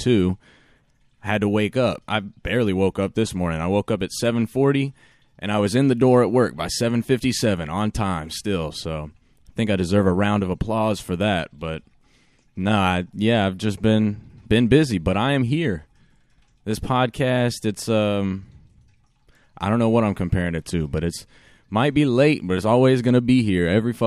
two, I had to wake up. I barely woke up this morning. I woke up at 7:40, and I was in the door at work by 7:57 on time still. So I think I deserve a round of applause for that. But nah, yeah, I've just been been busy, but I am here. This podcast, it's um, I don't know what I'm comparing it to, but it's might be late, but it's always going to be here every